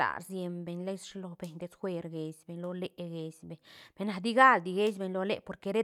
laa rciem beñ laisa shilo beñ des fuer geeís beñ lo leë geís beñ na digaldi geeís beñ lo leë porque re